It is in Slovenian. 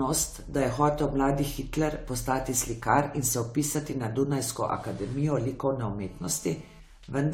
skrivnost, da je hotel mladi Hitler postati slikar in se vpisati na dunajsko akademijo likovne umetnosti,